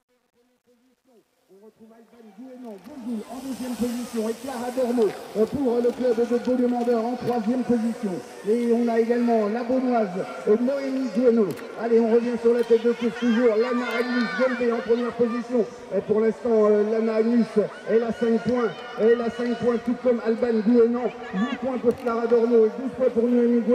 en première position. On retrouve Alban Gouenon, Bougoul en deuxième position et Clara Dorneau pour le club de GoDemandeur en troisième position. Et on a également la et Noémie Gouenon. Allez, on revient sur la tête de course toujours. Lana Agnus, Golbet en première position. Et pour l'instant, euh, Lana Agnus, elle a 5 points. Elle a 5 points, tout comme Alban Gouenon. 8 points pour Clara Dormeau et 12 points pour